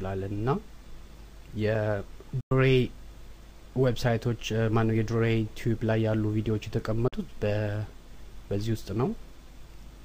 እንችላለን እና የዶሬ ዌብሳይቶች ማነው የዶሬ ዩቲዩብ ላይ ያሉ ቪዲዮዎች የተቀመጡት በዚህ ውስጥ ነው።